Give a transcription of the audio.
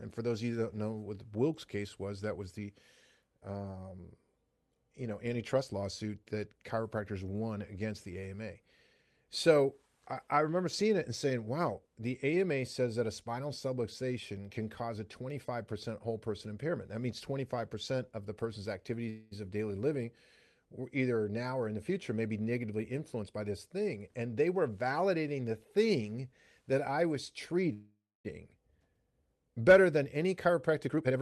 And for those of you that don't know what the Wilk's case was, that was the, um, you know, antitrust lawsuit that chiropractors won against the AMA. So I, remember seeing it and saying, wow, the AMA says that a spinal subluxation can cause a 25% whole person impairment. That means 25% of the person's activities of daily living either now or in the future may be negatively influenced by this thing and they were validating the thing that i was treating better than any chiropractic group had ever